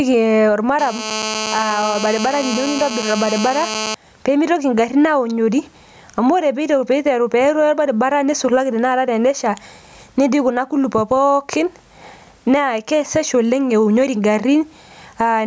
ormaram aa orbarabara teniyieu nintobir orbarabara pemitoki ngarin aonyori